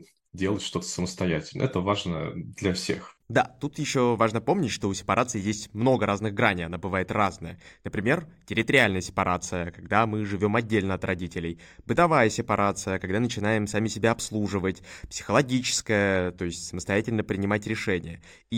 делать что-то самостоятельно. Это важно для всех да, тут еще важно помнить, что у сепарации есть много разных граней, она бывает разная. Например, территориальная сепарация, когда мы живем отдельно от родителей, бытовая сепарация, когда начинаем сами себя обслуживать, психологическая, то есть самостоятельно принимать решения.